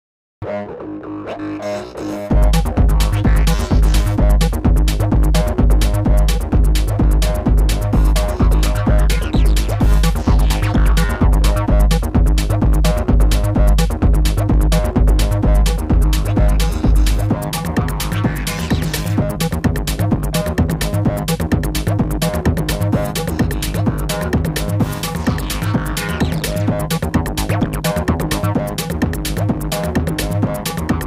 Uh, uh.